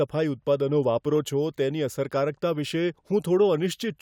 સફાઈ ઉત્પાદનો વાપરો છો, તેની અસરકારકતા વિશે હું થોડો અનિશ્ચિત